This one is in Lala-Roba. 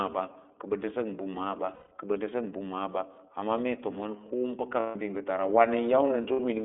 maaba kə bə ndə ndə sək mbə maab kə bə ndə sək bə maaba, kə bənda sak bə maaba amma mee tomon ko bəka fiding ndə tasra, wana yau nda win